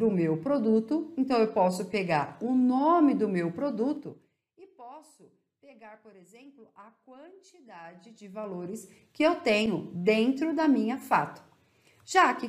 do meu produto. Então, eu posso pegar o nome do meu produto e posso pegar, por exemplo, a quantidade de valores que eu tenho dentro da minha fato. Já que